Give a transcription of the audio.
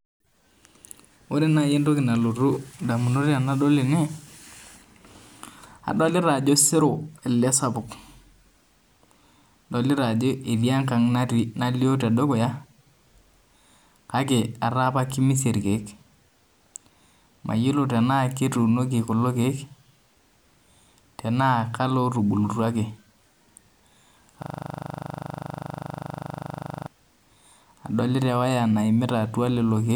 Ore naaji entoki nalotu indamunot tenadol ene , adolita sero elde sapuk, adolita ajo ketii enkang' nalio te dukuya kake etaa keimisie ilkeek mayiolo tanaa ketuunoki kulo keek, tanaa ke ilootubulutia ake, adolita ewaya naimita atua lelo keek,